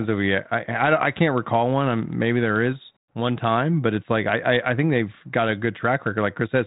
have we? I, I, I can't recall one. I'm, maybe there is one time, but it's like I, I, I think they've got a good track record. Like Chris says,